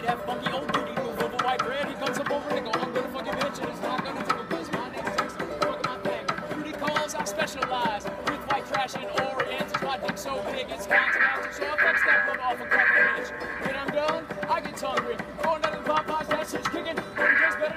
that funky old booty move over white bread. He comes up over go, I'm gonna fucking bitch and it's not gonna a Cause my name's Dexter. fuck my thing. Booty calls, I specialize. With white trash and orients. My dick so big, it's hot to match. So I fuck that one off a couple of When I'm done, I get hungry. Oh, out Popeyes, that shit's kicking.